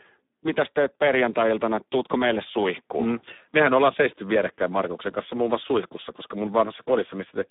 mitä teet perjantai-iltana, tuutko meille suihkuun? Mm. Mehän ollaan seisty vierekkäin Markuksen kanssa muun muassa suihkussa, koska mun vanhassa kodissa, missä tehtiin